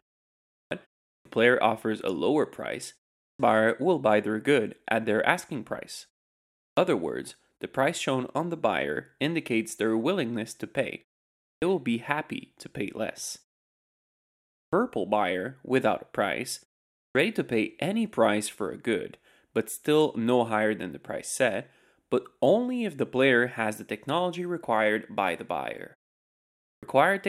But player offers a lower price, buyer will buy their good at their asking price. other words, the price shown on the buyer indicates their willingness to pay, will be happy to pay less. purple buyer without a price ready to pay any price for a good, but still no higher than the price set, but only if the player has the technology required by the buyer. required